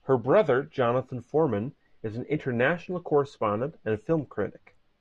Her brother, Jonathan Foreman, is an international correspondent and film critic.